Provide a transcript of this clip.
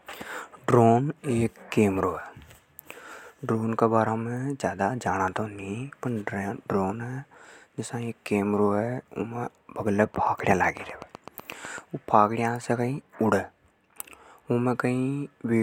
ड्रोन एक कैमरों हे। ड्रोन में कई के हवा में उड़ावे। उसे